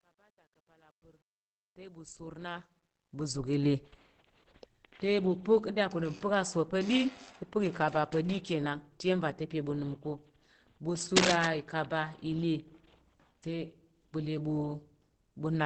icaba ta ko pa per te ɓu sur na ɓu zuk i le te ɓu pək nda ya pa̱ u ɗom pək aso ka̱ ɗi wu pək ka̱ ɓa paɗi ka̱ nang te iya̱m va te pa̱ ɓu nəm ko ɓu sur a i ka̱ ɓa ile te ɓu le ɓu ɓu